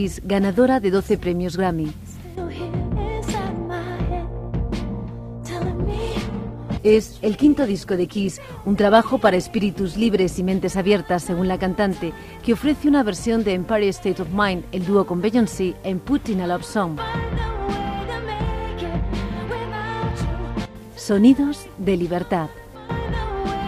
Keys, ganadora de 12 premios Grammy. Es el quinto disco de Keys, un trabajo para espíritus libres y mentes abiertas, según la cantante, que ofrece una versión de Empire State of Mind, el dúo con Beyoncé, en Putting a Love Song. Sonidos de libertad.